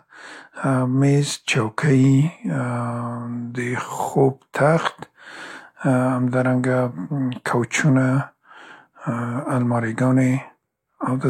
میز، چوکۍ، د خوب تخت همدرانګه کوچونه، ا، المارۍ ګانې او